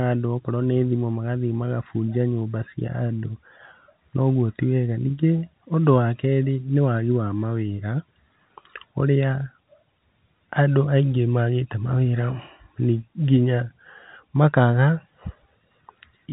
andũ okorwo nĩ thimũ magathiĩ magabunja nyũmba cia andũ, na ũguo ti wega. Ningĩ ũndũ wa kerĩ nĩ wagi wa mawĩra, ũrĩa andũ aingĩ magĩte mawĩra nginya makaga